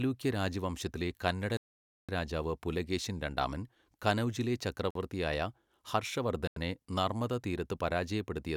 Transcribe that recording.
ചാലുക്യ രാജവംശത്തിലെ കന്നഡ രാജാവ് പുലകേശിൻ രണ്ടാമൻ കനൗജിലെ ചക്രവർത്തിയായ ഹർഷവർദ്ധനെ നർമദ തീരത്ത് പരാജയപ്പെടുത്തിയതായി